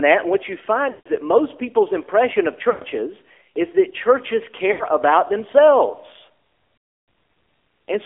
that, and what you find that most people's impression of churches is that churches care about themselves. And